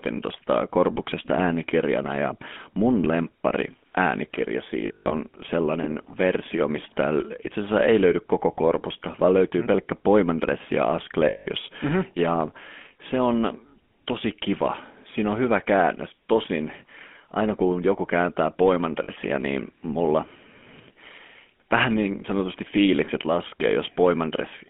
nautin tuosta korpuksesta äänikirjana ja mun lempari äänikirja siitä on sellainen versio, mistä itse asiassa ei löydy koko korpusta, vaan löytyy mm. pelkkä Poimandres ja Asklepios. Mm-hmm. Ja se on tosi kiva. Siinä on hyvä käännös. Tosin aina kun joku kääntää poimandressia, niin mulla vähän niin sanotusti fiilikset laskee, jos poimandress